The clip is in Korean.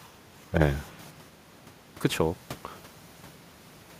예 그쵸